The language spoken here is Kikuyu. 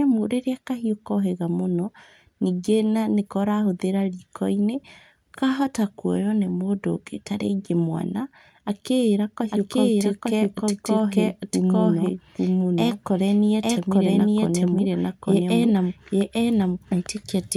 nĩamu rĩrĩa kahiũ kohĩga mũno, ningĩ na nĩko ũrahũthĩra riko-inĩ, kahota kuywo nĩ mũndũ ũngĩ tarĩngĩ mwana, akĩĩra kahiũ kau tike tikohĩgu mũno, ekore nĩetemire nako nĩamu, etĩkĩtie